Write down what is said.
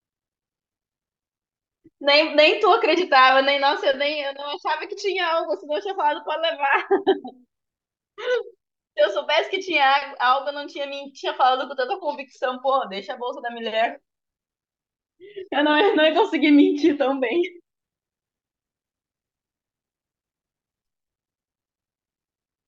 Nem, nem tu acreditava, nem, nossa, eu nem, eu não achava que tinha algo, senão eu tinha falado pode levar. Se eu soubesse que tinha águ- algo, eu não tinha, men- tinha falado com tanta convicção, pô, deixa a bolsa da mulher. Eu não, eu não ia conseguir mentir tão bem.